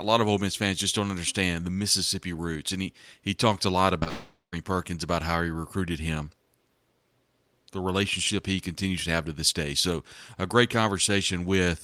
lot of Ole Miss fans just don't understand the Mississippi roots. And he, he talked a lot about Perkins, about how he recruited him, the relationship he continues to have to this day. So, a great conversation with